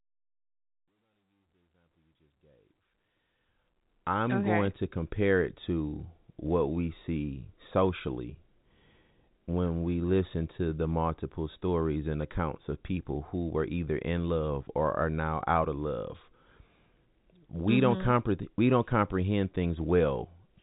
we're going to use the example you just gave. I'm okay. going to compare it to what we see socially when we listen to the multiple stories and accounts of people who were either in love or are now out of love we mm-hmm. don't comprehend we don't comprehend things well